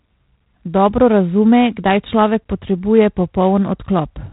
Dobro razume, kdaj človek potrebuje popoln odklop.